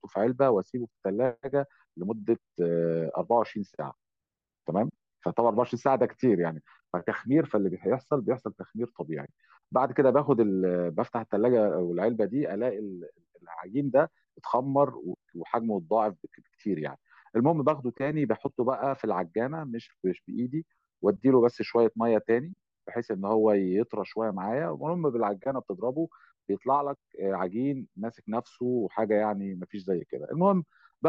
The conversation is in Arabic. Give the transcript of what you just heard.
في علبه واسيبه في الثلاجه لمده آه، 24 ساعه تمام فطبعا 24 ساعه ده كتير يعني فتخمير فاللي بيحصل بيحصل تخمير طبيعي بعد كده باخد ال... بفتح الثلاجه او العلبه دي الاقي ال- العجين ده اتخمر و- وحجمه اتضاعف بك- بكتير يعني المهم باخده تاني بحطه بقى في العجانه مش مش بايدي واديله بس شويه ميه تاني بحيث ان هو يطرى شويه معايا المهم بالعجانه بتضربه بيطلع لك آه، عجين ماسك نفسه وحاجه يعني مفيش زي كده المهم